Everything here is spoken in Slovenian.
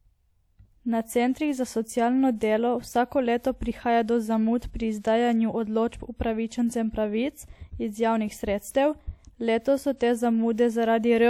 Na centrih za socialno delo vsako leto prihaja do zamud pri izdajanju odločb upravičencem pravic iz javnih sredstev, letos so te zamude zaradi